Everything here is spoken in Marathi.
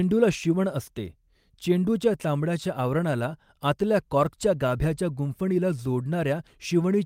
चेंडूला 'शिवण' असते चेंडूच्या चामड्याच्या आवरणाला आतल्या कॉर्कच्या गाभ्याच्या गुंफणीला जोडणाऱ्या शिवणीच्या